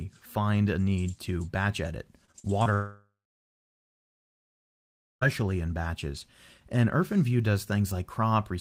find a need to batch edit, watermark, especially in batches. And IrfanView does things like crop,